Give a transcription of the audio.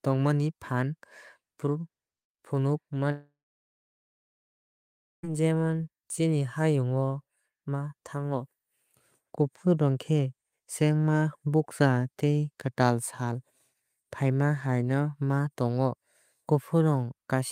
tongmani fan fru phunukmani jemon chini hayung no ma thango. Kufur rong khe chengma bukcha tei kwtal sal faima hai ma tongo. Kufur rong kaaisa